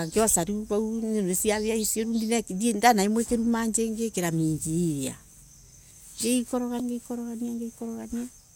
ngiRiu vau niciavia icio. ndanaimwikiru manji ngikira mimji iria. Ngikorogania ngikorogania.